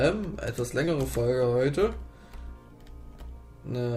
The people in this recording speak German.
bäm. Etwas längere Folge heute. Eine